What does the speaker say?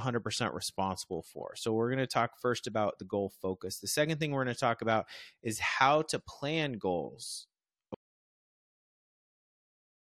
100% responsible for so we're going to talk first about the goal focus the second thing we're going to talk about is how to plan goals